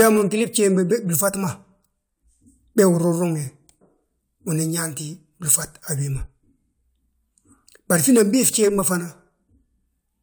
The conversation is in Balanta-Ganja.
uyaa mo ngili bjéeŋ be gí blúŧat ma. Be unruŋ ruŋe, unan yaanti blúŧa a bi ma. Bari fina mbii fjéeŋ ma fana,